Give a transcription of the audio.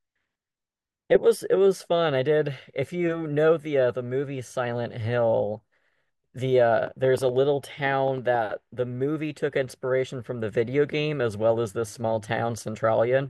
It was it was fun. I did. If you know the uh, the movie Silent Hill, the uh, there's a little town that the movie took inspiration from the video game as well as this small town Centralia in